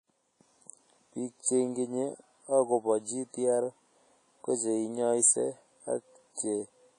Piik che ingine akopo GTR ko che inyaise ak che